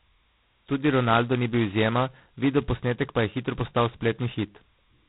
Tudi Ronaldo ni bil izjema, videoposnetek pa je hitro postal spletni hit.